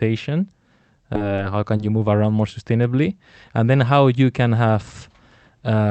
transportation. Uh, how can you move around more sustainably, and then how you can have um,